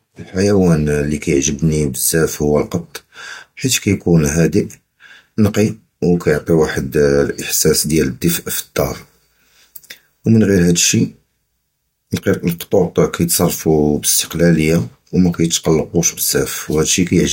החִיוַאנ לִי קִתְעַגְ'בְנִי בְזַאפ הוּוַה הַקּוּט בְחִית קִיְקוּן הַדֶא הַנְקִי וְקִיְעַטִי וְחַד הַאֲחְסַאס דִיַּל הַדֶפֵא פַלְדַאר וּמִן גִיר הַדֶא שִי הַקּוּט הַקּוּטוֹט קִיְתְסַרְפוּ בְאִסְתִקְלַאלִיָּה וּמַקִיְתְקַלַקְּשוּ בְזַאפ וְהַדֶא שִי